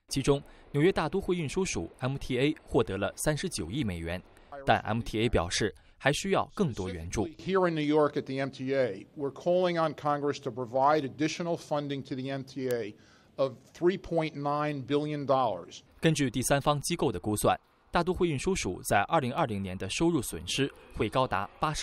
其中纽约大都会运输署 （MTA） 获得了三十九亿美元，但 MTA 表示还需要更多援助。Here in New York at the MTA, we're calling on Congress to provide additional funding to the MTA of three point nine billion dollars. 根据第三方机构的估算。大都会运输署在2020年的收入损失会高达85